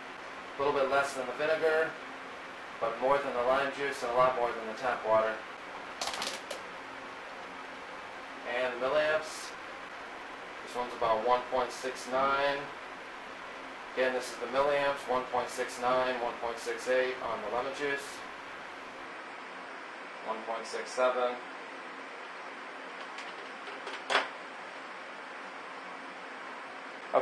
little bit less than the vinegar, but more than the lime juice and a lot more than the tap water. And milliamps. This one's about 1.69. Again, this is the milliamps, 1.69, 1.68 on the lemon juice. 1.67.